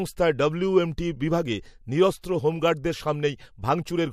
সংস্থার W, M T বিভাগে, নিরস্ত্র হোমগার্ডদের সামনেই, ভাঙচুরের